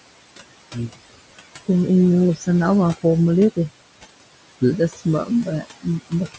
nikiisana oba nka’omulele, just